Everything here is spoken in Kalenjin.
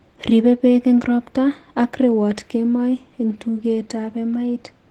Riibei peek eng' ropta ak rewoot kemoi eng' tugeetap emait